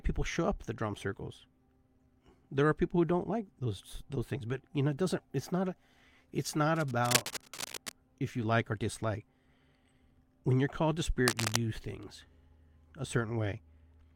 people show up at the drum circles there are people who don't like those those things but you know it doesn't it's not a it's not about if you like or dislike when you're called to spirit you do things a certain way